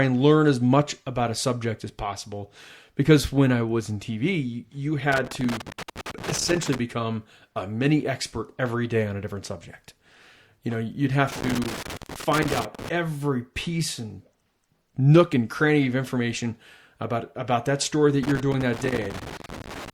and learn as much about a subject as possible because when I was in TV, you had to essentially become a mini expert every day on a different subject. You know, you'd have to find out every piece and nook and cranny of information about about that story that you're doing that day